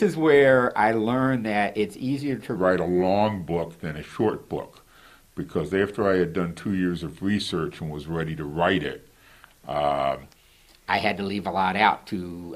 is where I learned that it's easier to write a long book than a short book, because after I had done two years of research and was ready to write it. Um, I had to leave a lot out. To